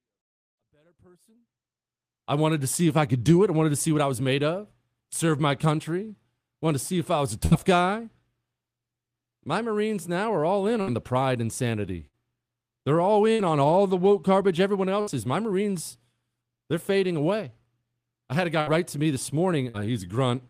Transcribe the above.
a, a better person. I wanted to see if I could do it. I wanted to see what I was made of, serve my country, wanted to see if I was a tough guy. My Marines now are all in on the pride and sanity. They're all in on all the woke garbage everyone else is. My Marines, they're fading away. I had a guy write to me this morning. Uh, he's a grunt.